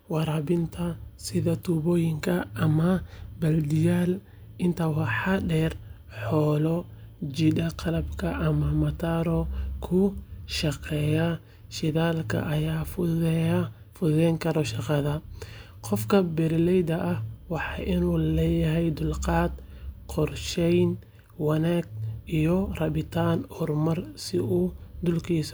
waraabinta sida tuubooyin ama baaldiyaal. Intaa waxaa dheer, xoolo jiida qalabka, ama matoor ku shaqeeya shidaalka ayaa fududeyn kara shaqada. Qofka beeraleyga ah waa inuu lahaadaa dulqaad, qorsheyn wanaagsan, iyo rabitaan horumarineed si uu dhulkiisa